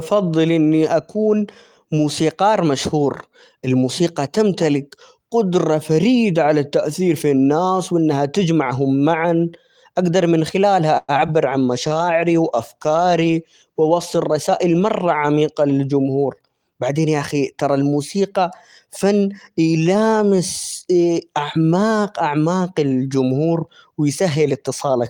بفَضِّل إني أكون موسيقار مشهور؛ الموسيقى تمتلك قدرة فريدة على التأثير في الناس، وإنها تجمعهم معًا، أجدر من خلالها أُعَبِّر عن مشاعري وأفكاري، وأوصل رسائل مرة عميقة للجمهور، بعدين، يا أخي، ترى الموسيقى فن يلامس أعماق أعماق الجمهور، ويسهِّل اتصالك